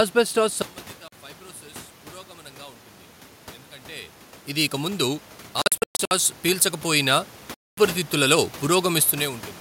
Asbestos సంబంధిత fibrosis పురోగమనంగా ఉంటుంది, ఎందుకంటే ఇది ఇకముందు ఆస్బెస్టాస్ పీల్చకపోయినా ఊపిరితిత్తులలో పురోగమిస్తూనే ఉంటుంది.